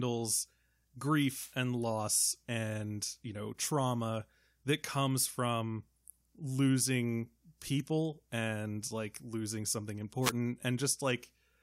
handles grief and loss and you know trauma that comes from losing people and like losing something important and just like